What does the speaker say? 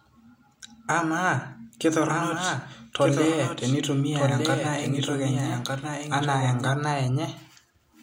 Ama, kitorono tolee teneitumia enkarna enkitok enye anaa enkarna enye ?